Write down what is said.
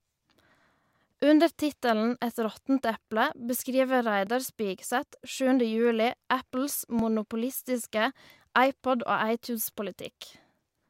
Under tittelen "Et råttent eple" beskriver Reidar Spigseth 7. juli Apples monopolistiske iPod- og iTunes-politikk.